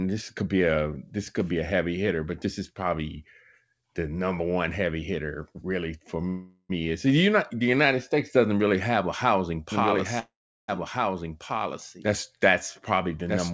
this could be a this could be a heavy hitter but this is probably the number one heavy hitter really for me is the United States doesn't really have a housing policy. That's that's probably the number one problem that the